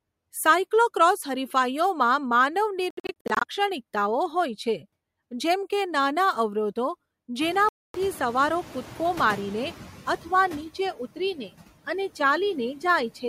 Cyclocross હરિફાઇઓમાં માનવ નિર્મિત લાક્ષણિકતાઓ હોય છે, જેમ કે નાના અવરોધો જેના પરથી સવારો કૂદકો મારીને અથવા નીચે ઉતરીને અને ચાલીને જાય છે.